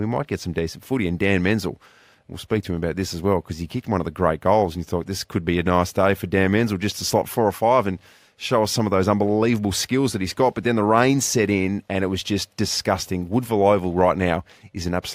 might get some decent footy. And Dan Menzel we'll speak to him about this as well because he kicked one of the great goals and he thought this could be a nice day for Dan Menzel just to slot four or five and show us some of those unbelievable skills that he's got. But then the rain set in and it was just disgusting. Woodville Oval right now is an absolute